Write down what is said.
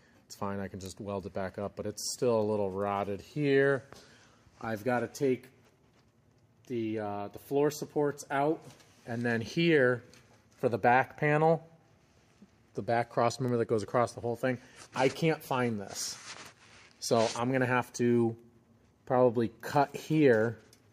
It's fine, I can just weld it back up, but it's still a little rotted here. I've got to take the, uh, the floor supports out, and then here for the back panel, the back cross member that goes across the whole thing. I can't find this. So I'm going to have to probably cut here